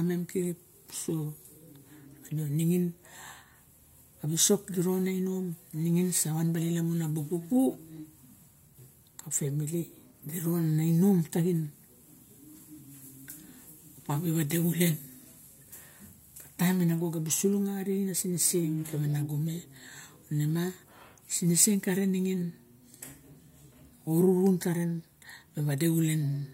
mem xirip uso ningin. Avisok di ron nainom ningin savan balin lamun a bupupu a femili di ron na inom taxin. Ba mi vade xulen. Taim e nago ga busu lunga arixen a siniseng, kave nago me ine ma, asiniseng karen ningin o rurun karen na vade xulen,